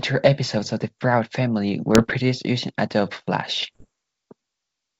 later episodes of "The Proud Family" were produced using Adobe Flash.